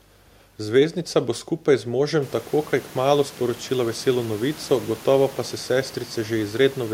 Zvezdnica bo skupaj z možem tako kaj kmalu sporočila veselo novico, gotovo pa se sestrice že izredno